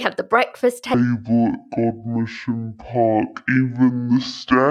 have the breakfast table at Godmersham Park, even the